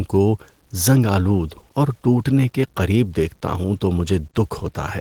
کو زنگ آلود اور ٹوٹنے کے قریب دیکھتا ہوں تو مجھے دکھ ہوتا ہے۔